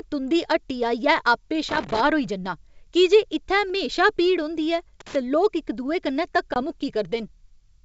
तुं'दी हट्टी आइयै आपे शा बाह्‌र होई जन्नां की जे इ'त्थै म्हेशा भीड़ होंदी ऐ ते लोक इक दुए कन्नै धक्का मुक्की करदे न।